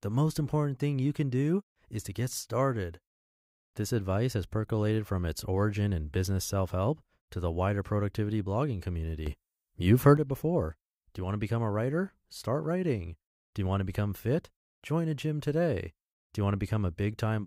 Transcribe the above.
The most important thing you can do is to get started. This advice has percolated from its origin in business self help to the wider productivity blogging community. You've heard it before. Do you want to become a writer? Start writing. Do you want to become fit? Join a gym today. Do you want to become a big time